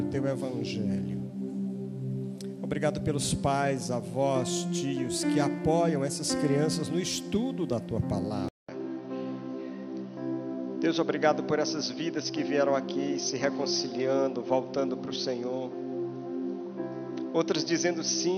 o teu evangelho. Obrigado pelos pais, avós, tios que apoiam essas crianças no estudo da tua palavra. Deus, obrigado por essas vidas que vieram aqui se reconciliando, voltando para o Senhor outras dizendo sim